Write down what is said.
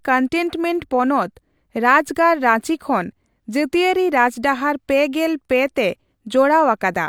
cantonment ᱯᱚᱱᱚᱛ ᱨᱟᱡᱽᱜᱟᱲ ᱨᱟᱺᱪᱤ ᱠᱷᱚᱱ ᱡᱟᱹᱛᱤᱭᱟᱹᱨᱤ ᱨᱟᱡᱽᱰᱟᱦᱟᱨ ᱯᱮᱜᱮᱞ ᱯᱮ ᱛᱮ ᱡᱚᱲᱟᱣ ᱟᱠᱟᱫᱟ